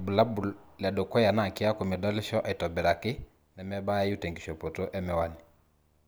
ilbulabul ledukuya na kiaku midolisho aitobiraki nemebayu tenkishopoto emiwani.